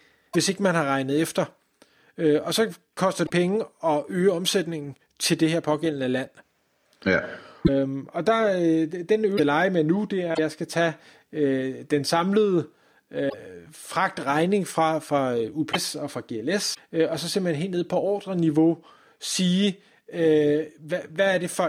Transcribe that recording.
hvis ikke man har regnet efter. Øh, og så koster penge at øge omsætningen til det her pågældende land. Ja. Øhm, og der, øh, den øvelse, skal lege med nu, det er, jeg skal tage øh, den samlede øh, fragtregning fra, fra øh, UPS og fra GLS, øh, og så simpelthen helt ned på ordreniveau sige, øh, hvad, hvad er det for